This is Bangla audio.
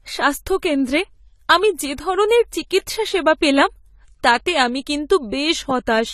স্বাস্থ্যকেন্দ্রে আমি যে ধরনের চিকিৎসা সেবা পেলাম, তাতে আমি কিন্তু বেশ হতাশ।